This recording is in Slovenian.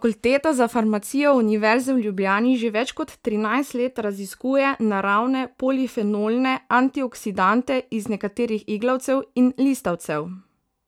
Fakulteta za farmacijo Univerze v Ljubljani že več kot trinajst let raziskuje naravne polifenolne antioksidante iz nekaterih iglavcev in listavcev.